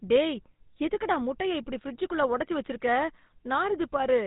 டேய், எதுக்குடா முட்டைய இப்படி ஃப்ரிட்ஜ்க்குள்ள ஒடச்சு வெச்சிருக்க, நாறுதுப் பாரு.